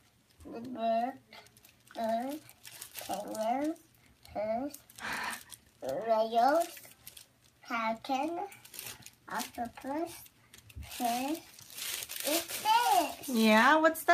The bird. Bird. Penguins. Fish. Rails octopus, fish. It's this. Yeah, what's